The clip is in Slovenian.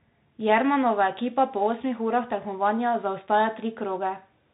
Jermanova ekipa po osmih urah tekmovanja zaostaja tri kroge.